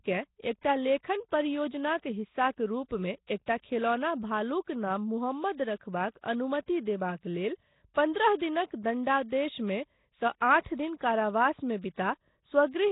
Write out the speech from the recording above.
एकटा लेखन परियोजनाक हिस्साक रूपमे एकटा खेलौना भालुक नाम मुहम्मद रखबाक अनुमति देबाक लेल पन्द्रह दिनक दण्डादेशमे सँ आठ दिन कारावासमे बिता स्वगृह